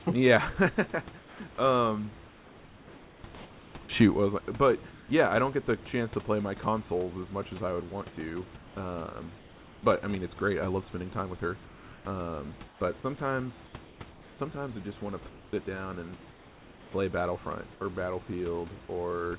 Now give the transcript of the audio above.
yeah. um, shoot, was I? but yeah, I don't get the chance to play my consoles as much as I would want to. Um, but I mean, it's great. I love spending time with her. Um, but sometimes, sometimes I just want to p- sit down and play Battlefront or Battlefield or